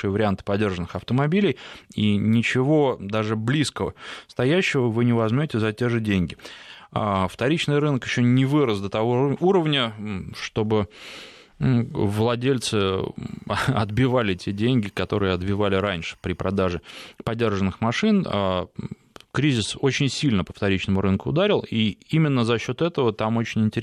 вариант подержанных автомобилей, и ничего даже близкого стоящего вы не возьмете за те же деньги. А вторичный рынок еще не вырос до того уровня, чтобы владельцы отбивали те деньги, которые отбивали раньше при продаже подержанных машин. А, кризис очень сильно по вторичному рынку ударил, и именно за счет этого там очень